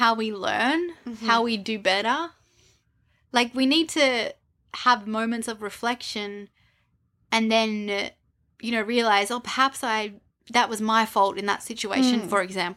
how we learn, mm-hmm. how we do better. Like, we need to have moments of reflection and then, you know, realize, oh, perhaps I, that was my fault in that situation, mm. for example.